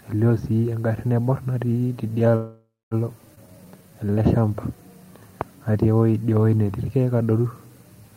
elio sii engarri naiborr natii tidialo ele shamba natii ewoi idie woi netii irkeek adoru